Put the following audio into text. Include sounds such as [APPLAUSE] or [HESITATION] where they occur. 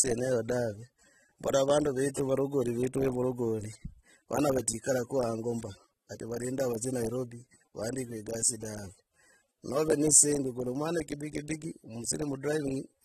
yeneyo dave. Mbola vandu vetu, varogori vetu vana vatigarako hango mba ati varinda vodzyo nairobi. Vaandikwe [HESITATION] gasi dave nove ne dzisendi guula mwana kibigibigi musire mu driving